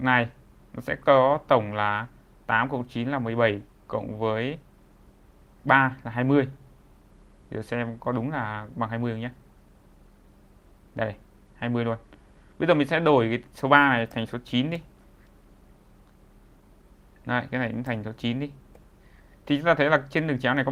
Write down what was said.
này nó sẽ có tổng là 8 cộng 9 là 17 cộng với 3 là 20. Giờ xem có đúng là bằng 20 không nhé. Đây, 20 luôn. Bây giờ mình sẽ đổi cái số 3 này thành số 9 đi. Đấy, cái này cũng thành số 9 đi thì chúng ta thấy là trên đường chéo này có